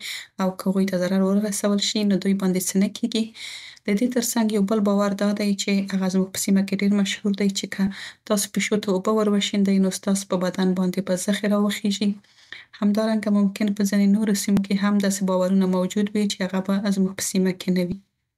او که هغوی ته ضرر وروسول شي نو دوی باندې څه نه کیګي. د دې تر څنګ یو بل باور دا دی چې هغه زموږ په سیمه کې ډیر مشهور دی، چې که تاسو پیشو ته اوبه وروشیندی نو ستاسو په بدن باندې به زخې راوخیږي. همدارنګه ممکن په ځينې نورو سیمو کې هم داسې باورونه موجود وي چې هغه به زموږ په سیمه کې نه وي.